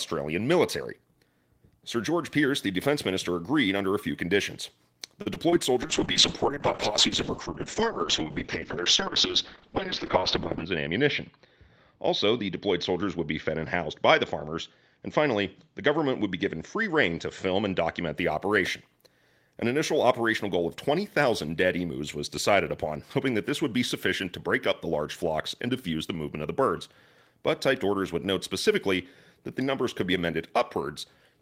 Australian military. Sir George Pearce, the defense minister, agreed under a few conditions. The deployed soldiers would be supported by posses of recruited farmers who would be paid for their services, minus the cost of weapons and ammunition. Also, the deployed soldiers would be fed and housed by the farmers, and finally, the government would be given free rein to film and document the operation. An initial operational goal of 20,000 dead emus was decided upon, hoping that this would be sufficient to break up the large flocks and diffuse the movement of the birds. But typed orders would note specifically that the numbers could be amended upwards,